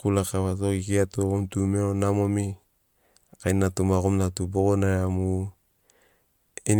lakavato ge kirato gomi tu mero namomi gai natuma tu gomina bogo naria mu ini